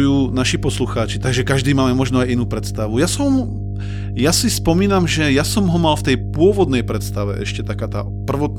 naši poslucháči, takže každý máme možno aj inú predstavu. Ja som, ja si spomínam, že ja som ho mal v tej pôvodnej predstave, ešte taká tá prvotná,